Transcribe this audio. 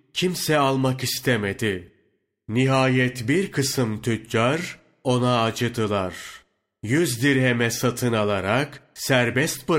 kimse almak istemedi. Nihayet bir kısım tüccar ona acıdılar. Yüz dirheme satın alarak serbest